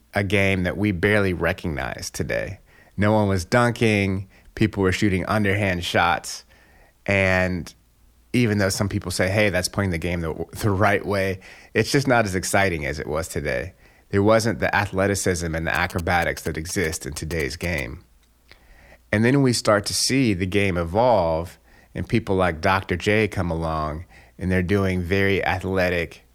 a game that we barely recognize today. No one was dunking, people were shooting underhand shots. And even though some people say, hey, that's playing the game the, the right way, it's just not as exciting as it was today. There wasn't the athleticism and the acrobatics that exist in today's game. And then we start to see the game evolve, and people like Dr. J come along, and they're doing very athletic,